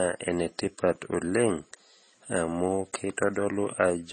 enetipat oleng amu keitodolu ajo